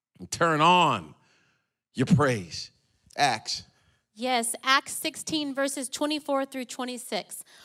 and turn on your praise. Acts. Yes, Acts 16, verses 24 through 26.